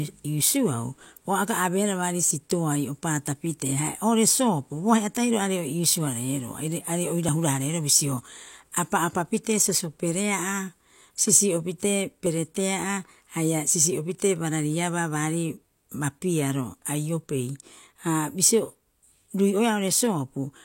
iusuau. o aga abeahara baari sitaai o paatapitee ha oo'ore soopu boahe'a tahiro aarei o iusuhareeroo aire oir hua- hareeroo bisio, apa'apa pitee sosoperea'a siri'opitee peretea'a haia sisii'opitee barariabaa baarii bapiaro, Aiopei. Ha bisio rui'oea oo'ore soopu,